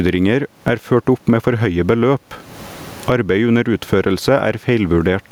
er ført opp med for høye beløp, arbeid under utførelse er feilvurdert.